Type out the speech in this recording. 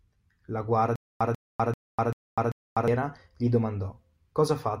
La guardia preghiera gli domandò: "Cosa fate?".